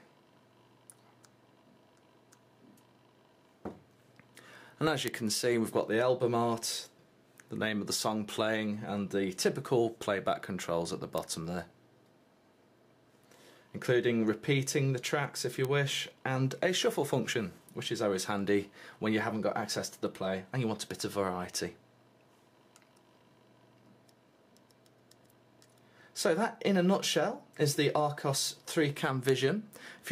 And as you can see, we've got the album art, the name of the song playing, and the typical playback controls at the bottom there. Including repeating the tracks if you wish, and a shuffle function, which is always handy when you haven't got access to the play and you want a bit of variety. So that, in a nutshell, is the ARCHOS 3 Cam Vision. If